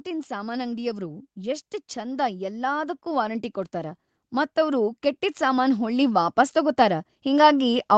ಸಾಮಾನ್‌ ಅಂಗ್ಡಿಯವ್ರು ಯಷ್ಟ್‌ ಛಂದ ಯಲ್ಲಾದಕ್ಕೂ ವಾರಂಟಿ ಕೊಡ್ತಾರ ಮತ್‌ ಅವ್ರು ಕೆಟ್ಟಿದ್‌ ಸಾಮಾನ್‌ ಹೊಳ್ಳಿ ವಾಪಾಸ್‌ ತೊಗೊತಾರ ಹಿಂಗಾಗಿ ಅವ್ರ್‌